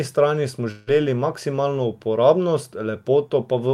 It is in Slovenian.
strani smo želeli maksimalno uporabnost, lepoto pa v